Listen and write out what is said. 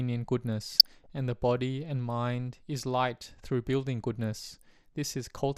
in goodness and the body and mind is light through building goodness, this is